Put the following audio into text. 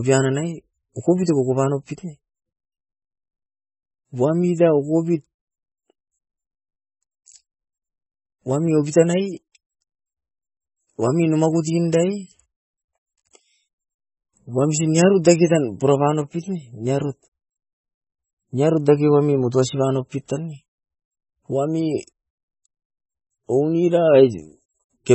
dopian nanai okopito okopanopit ne, wamit ta okopit wami opitan nai wamin nomagut indae wamsin niaru dake tan purapan opit'ne niarut. Niarut dake wami motuasipa nopit tan nae, wami ounirai